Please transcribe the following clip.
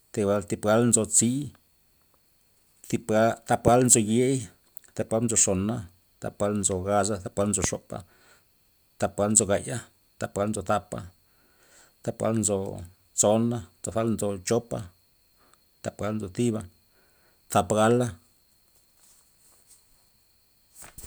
thib gal- thib gal nzo tzi thib gal- thap gal yei thap gal nzo xona thap gal nzo gaza thap gal nzo xopa thap gal nzo gaya thap gal nzo thapa thap gal nzo tsona thap gal nzo chopa thap gal nzo ziba thap gala